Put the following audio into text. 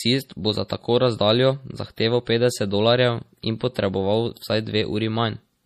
taksist bo za tako razdaljo zahteval petdeset dolarjev in potreboval vsaj dve uri manj.